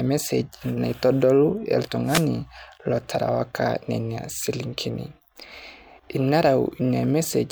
message naitodolu oltung'ani loterewaka nena shilingini. Nereu ina message